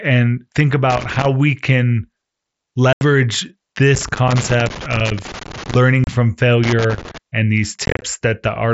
and think about how we can leverage this concept of learning from failure and these tips that the